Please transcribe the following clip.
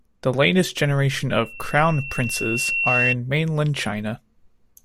The latest generation of "crown princes" are in mainland China.